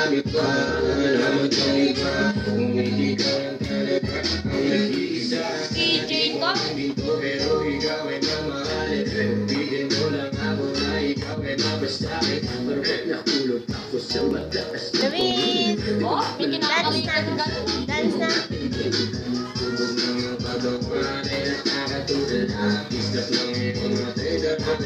pa, naman ang iba Kung hindi ka lang talaga ang nag-iisa Si Jacob? Dito pero ikaw ay mamahalin Pagpigin mo lang ako na ikaw ay mabastahin Parang nakulog ako sa mata Dance! Oh, may kinakalikan ka. Dance na. Pista flamengo na telha, contem